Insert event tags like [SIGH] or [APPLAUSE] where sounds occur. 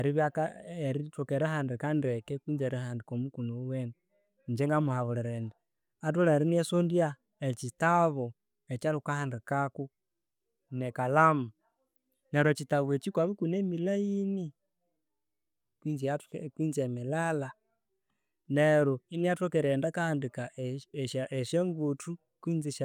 eribya'ka- erithika erihandika ndeke kwinzi erothoka omukono owuwene, ingye ngmuhabulira indi atholhere iniasondya ekitabu ekya thukahandikako ne kalamu neryo ekitabu ekyo ikwabya ikune emilaini kwinzi ayathuki [UNINTELLIGIBLE] kwinzi emilala neryo iniathoka erighenda akahandika esyanguthu kwinzi